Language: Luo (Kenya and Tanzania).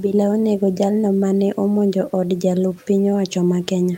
Obila onego jaal no mane omonjo od jalup piny owacho ma Kenya.